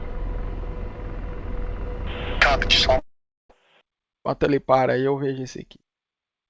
Copy, just one Quando ele para aí, eu vejo esse aqui.